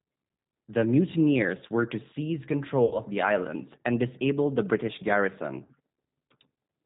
The mutineers were to seize control of the islands and disable the British garrison.